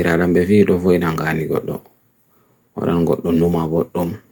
yeɗi ko no feƴƴi amɓe e jaasi